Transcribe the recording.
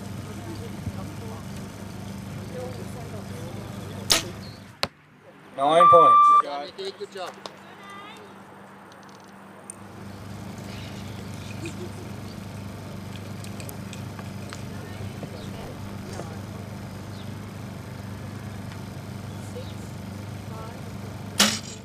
Nine points. Good job,